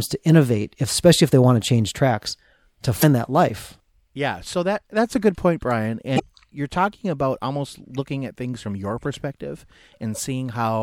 to innovate, especially if they want to change tracks, to find that life. Yeah, so that that's a good point, Brian. And you're talking about almost looking at things from your perspective and seeing how